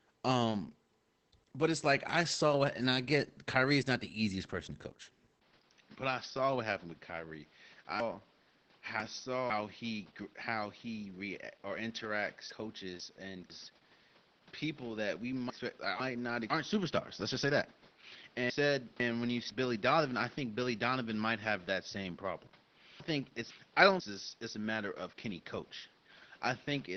um, but it's like I saw it, and I get Kyrie is not the easiest person to coach, but I saw what happened with Kyrie. I saw how he how he re or interacts and coaches people that we might not expect aren't superstars. Let's just say that. And when you said Billy Donovan, I think Billy Donovan might have that same problem. I don't think it's just, it's a matter of can he coach. I think